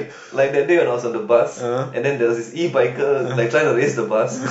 like that day when I was on the bus and then there is a ebiker like try to chase the bus